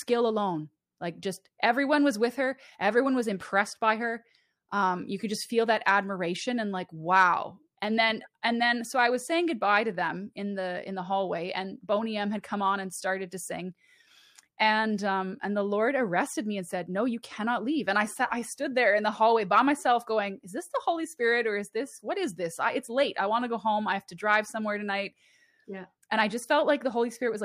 skill alone. Like just everyone was with her, everyone was impressed by her. Um, you could just feel that admiration and like wow. And then and then so I was saying goodbye to them in the in the hallway, and Boney M had come on and started to sing and um, and the Lord arrested me and said, "No, you cannot leave." And I sat, I stood there in the hallway by myself, going, "Is this the Holy Spirit or is this what is this? I, it's late. I want to go home. I have to drive somewhere tonight." Yeah. And I just felt like the Holy Spirit was